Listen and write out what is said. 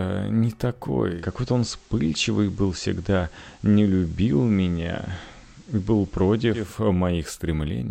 не такой, какой-то он вспыльчивый был всегда, не любил меня был против моих стремлений.